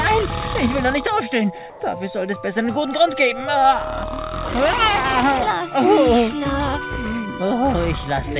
nein, ich will da nicht aufstehen. Dafür sollte es besser einen guten Grund geben. Ah. Lass mich schlafen. Oh, ich lass